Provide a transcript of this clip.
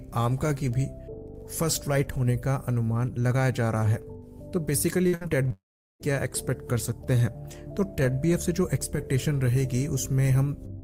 आमका की भी फर्स्ट फ्लाइट होने का अनुमान लगाया जा रहा है तो बेसिकली हम टेट क्या एक्सपेक्ट कर सकते हैं तो टेट बी से जो एक्सपेक्टेशन रहेगी उसमें हम